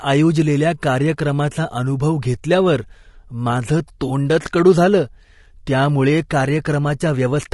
आयोजलेल्या कार्यक्रमाचा अनुभव घेतल्यावर माझं तोंडच कडू झालं, त्यामुळे कार्यक्रमाच्या